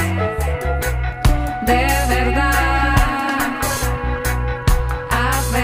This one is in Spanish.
de verdad. A